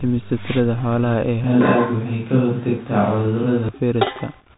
Dhimista tirada xoolaha ee hal aag waxay ka hortagtaa cudurrada fayraska.